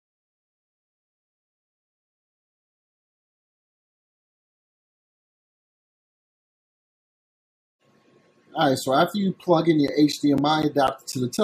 All right, so after you plug in your HDMI adapter to the